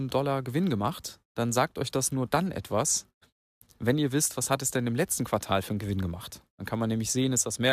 Dollar Gewinn gemacht, dann sagt euch das nur dann etwas, wenn ihr wisst, was hat es denn im letzten Quartal für einen Gewinn gemacht. Dann kann man nämlich sehen, ist das mehr